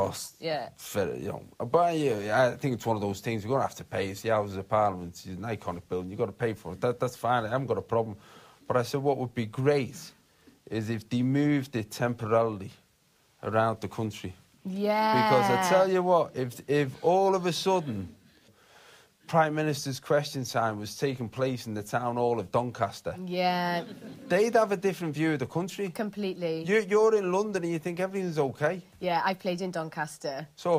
cost. Yeah. For, you know, but yeah, I think it's one of those things you're going to have to pay. It's the Houses of Parliament, it's an iconic building, you've got to pay for it. That, that's fine, I haven't got a problem. But I said what would be great is if they moved it temporarily around the country. Yeah. Because I tell you what, if, if all of a sudden Prime Minister's question time was taking place in the town hall of Doncaster. Yeah. They'd have a different view of the country. Completely. You, you're in London and you think everything's okay. Yeah, I played in Doncaster. So have